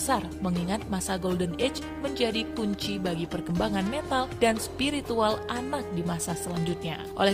besar, mengingat masa Golden Age menjadi kunci bagi perkembangan mental emosional, dan spiritual anak di masa selanjutnya. Oleh